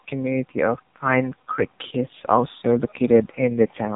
community of Pine Creek is also located in the town.